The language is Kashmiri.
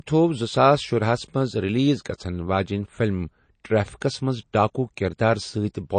تھوٚو زٕساس شُراہسَ منٛز ریلیز گژھن واجٮ۪ن فلم 'ٹریفکس' منٛز ڈاکو کردار سۭتۍ